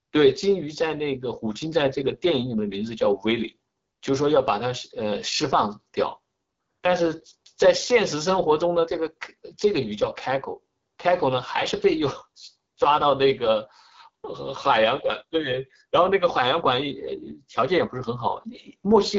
对，金鱼在那个虎鲸在这个电影里面的名字叫 Willy，就是说要把它呃释放掉。但是在现实生活中呢，这个这个鱼叫开口，开口呢还是被又抓到那个呃海洋馆，对，然后那个海洋馆也呃条件也不是很好。墨西